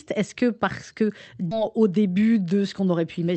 Est-ce que parce que différent au début de ce qu'on aurait pu